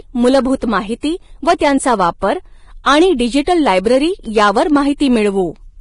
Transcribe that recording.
मूलभूत माहिती व त्यांचा वापर आणि डिजिटल लायब्ररी यावर माहिती मिळवू.